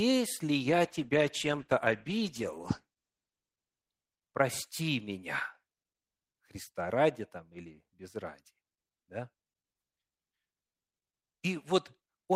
если я тебя чем-то обидел, прости меня. Христа ради там или без ради. Да? И вот он